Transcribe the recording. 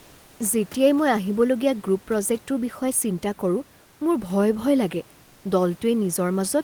যেতিয়াই মই আহিবলগীয়া গ্ৰুপ প্ৰজেক্টটোৰ বিষয়ে চিন্তা কৰো মোৰ ভয় ভয় লাগে, দলটোৱে নিজৰ মাজত